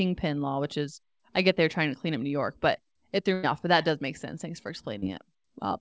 kingpin law, which is, I get they're trying to clean up New York, but it threw me off. But that does make sense. Thanks for explaining it. Well,